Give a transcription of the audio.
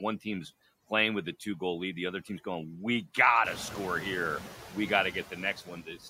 one team's playing with the two goal lead, the other team's going, "We got to score here. We got to get the next one to